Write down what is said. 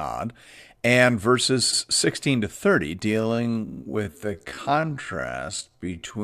God, and verses 16 to 30, dealing with the contrast